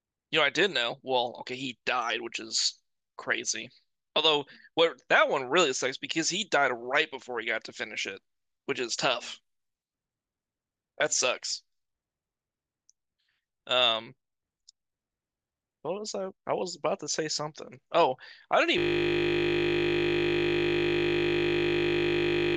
You know, I did know. Well, okay, he died, which is crazy. Although, what that one really sucks because he died right before he got to finish it, which is tough. That sucks. Um, what was I? I was about to say something. Oh, I didn't also